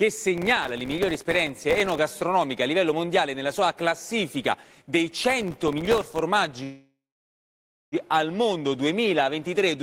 che segnala le migliori esperienze enogastronomiche a livello mondiale nella sua classifica dei 100 miglior formaggi al mondo